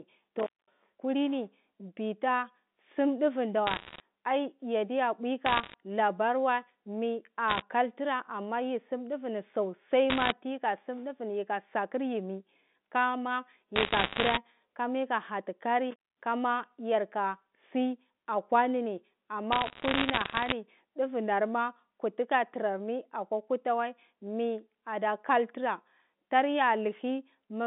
kulini mbim ta sum dulunda wai ai yudiyu bwi ka labar wai mi akaltura yi ka sum duvai ni sosai tika bwi ka sum duvai ni yika sakur yimi kamo yika prae leama yika hati fiori hama yar kabi atwanini ama kulini ahaniniduvai ni ma kurti ka tarami akwa kutawai mi adakaltura tarya lihi ma